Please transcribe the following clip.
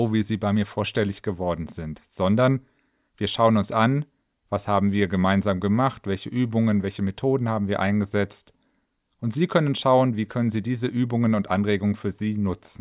wie sie bei mir vorstellig geworden sind, sondern wir schauen uns an, was haben wir gemeinsam gemacht, welche Übungen, welche Methoden haben wir eingesetzt, und Sie können schauen, wie können Sie diese Übungen und Anregungen für Sie nutzen.